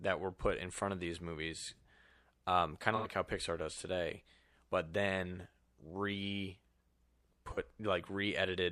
that were put in front of these movies, um, kind of like how Pixar does today, but then re put like re-edited